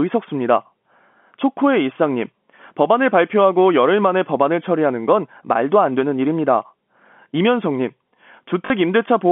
의석수입니다. 초코의 일상님, 법안을 발표하고 열흘 만에 법안을 처리하는 건 말도 안 되는 일입니다. 이면성님, 주택임대차보호법은